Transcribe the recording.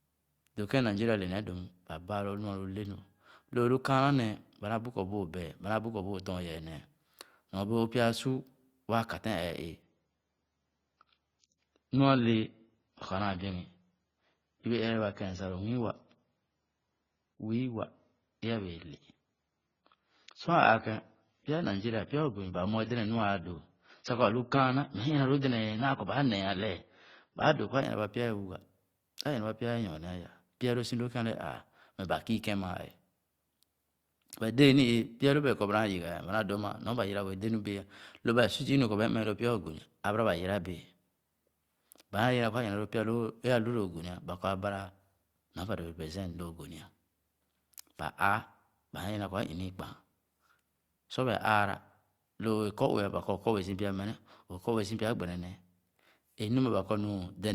Dõõ kẽn Nigeria le nee dõ'm, ba baa lõõ nu alu le nu. Lo o'lu kaanà néé ba naa bu kɔ bu o'bɛɛ, ba naa bu kɔ bu o'lɔ̃ɔ̃n yɛɛ néé nɔ be͂e͂ o'pya su wa ákàtɛn ɛɛ-e͂e͂. Nu a'lee ba kɔ a'naa bien ghi. I be͂e͂ ere ba ken Saro-Wiwa, wiiwa, é abe͂e͂ le. Sor ã aa'kẽn, pya Nigeria, pya Ogoni ba mue yibe nu aa be͂e͂ dõõ sah kɔ a'lu kaana meh é ina lõõ dɛdɛɛn néé, naa kɔ ba aneh alɛ'a. Baa dõõ kɔ a' inaba pya ye wuga, iñaba pya ye nyorne ayà, pya lõ si loo kén alɛ aa meh ba kü kẽn maa ɛɛ. But de͂e͂ ni-éé pya lõõ ba be͂e͂ kɔ ba naa yiga'e, ba nãã dõ amà nɔ ba yira be͂e͂ dé nu be͂e͂'a. Lõ ba be͂e͂ su zii'inu kɔ ba mmeh lõõ pya Ogoni, a'laba ba yire be͂e͂. Ba nãã yiga na kɔ ã ina lõõ pya lõõ, é alu lõ Ogoni ã; ba kɔ a'laba nɔ ba dõõ represent lõ Ogoni ã. Ba aa, ba nee yiga kɔ a'ina i'kpããn. Sor ba'e aarà, lo o'bee kɔ-ue, ba kɔ o'kɔ ue si pya mene, o'kɔ-ue si pya gbene néé. É nu'm ba kɔ nu